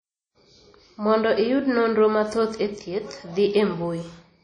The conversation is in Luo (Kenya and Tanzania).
Mondo iyud nonro mathoth e thiedh, dhi e mbui